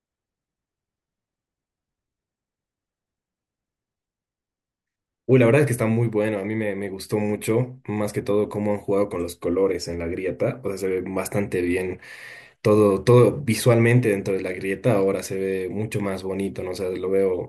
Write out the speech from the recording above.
Uy, la verdad es que está muy bueno. A mí me, me gustó mucho, más que todo, cómo han jugado con los colores en la grieta. O sea, se ve bastante bien todo, todo visualmente dentro de la grieta ahora se ve mucho más bonito, ¿no? O sea, lo veo